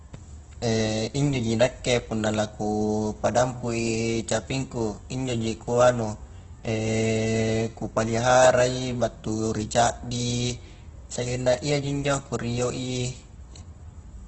injoji nakke punna la kupadampu i capingku, injoji kuanu kupaliharai battu ri caddi, sagenna iyaji injo kurio i.